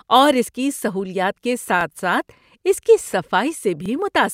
اور اس کی سہولیات کے ساتھ ساتھ اس کی صفائی سے بھی متاثر